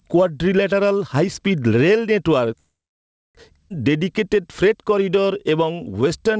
quadrilateral high speed rail network, dedicated freight corridor এবং western